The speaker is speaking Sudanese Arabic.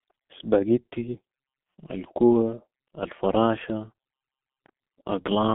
سباقتي ، الكوع ، الفراشه ، اقلام